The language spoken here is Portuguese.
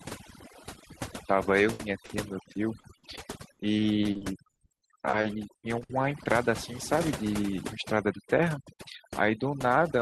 Tava eu, minha tia, meu tio. E aí tinha uma entrada assim, sabe, de uma estrada de terra. Aí do nada,